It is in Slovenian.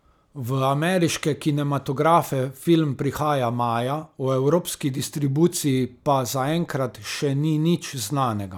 V ameriške kinematografe film prihaja maja, o evropski distribuciji pa zaenkrat še ni nič znanega.